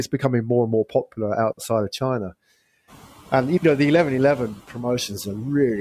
it's becoming more and more popular outside of China. And you know the eleven eleven promotions are really